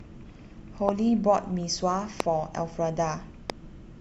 Holli bought Mee Sua for Alfreda